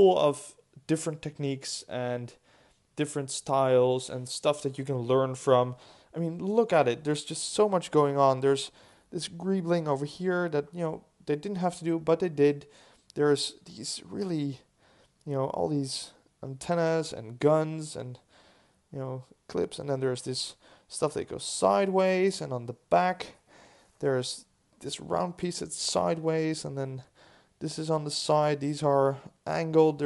of different techniques and different styles and stuff that you can learn from. I mean, look at it. There's just so much going on. There's this greebling over here that, you know, they didn't have to do, but they did. There's these really, you know, all these antennas and guns and, you know, clips. And then there's this stuff that goes sideways and on the back. There's this round piece that's sideways and then this is on the side. These are angled.